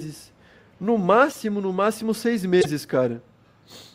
no máximo, no máximo seis meses, cara.